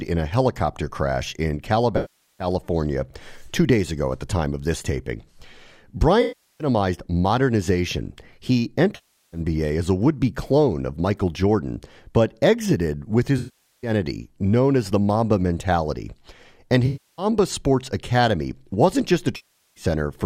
in a helicopter crash in Calabasas, California, two days ago at the time of this taping. Bryant epitomized modernization. He entered NBA as a would be clone of Michael Jordan, but exited with his identity, known as the Mamba mentality. And Mamba Sports Academy wasn't just a center for